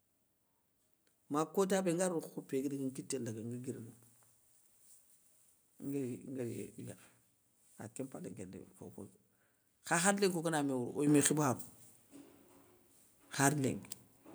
Ma kota bé nga rono khoukhoupé iguidagui nkité laga ngui guir no, nguiri nguér yérékha, kha kén mpalé nkénta fofotou. Kha khar lénki ogana mé wori oy mé khibarou, khar lénki